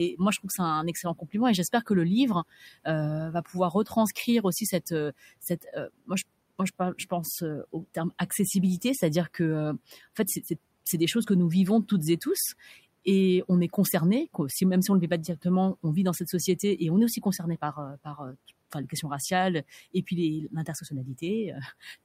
et moi je trouve que c'est un excellent compliment et j'espère que le livre va pouvoir retranscrire aussi cette cette moi je je, pense au terme accessibilité, c'est-à-dire que, en fait, c'est c'est des choses que nous vivons toutes et tous. Et on est concerné, même si on ne le vit pas directement, on vit dans cette société et on est aussi concerné par, euh, par euh, les questions raciales et puis l'intersectionnalité, euh,